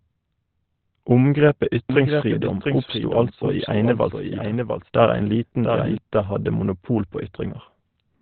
Omgrepet ytringsfridom oppstod altså i einevaldstida, der ein liten elite hadde monopol på ytringar.